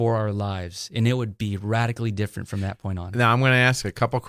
our lives. And it would be radically different from that point on. Now, I'm going to ask a couple